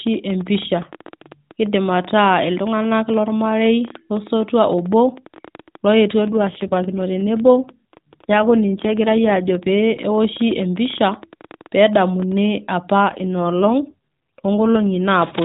empisha. Kidim ataa iltung'anak lormarei, losotua obo, loetuo duo ashipakino tenebo, neeku ninche egirai ajo pee ewoshi empisha, pedamuni apa inoolong, tonkolong'i naponu.